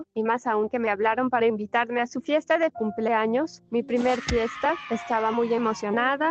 y más aún que me hablaron para invitarme a su fiesta de cumpleaños, mi primer fiesta, estaba muy emocionada,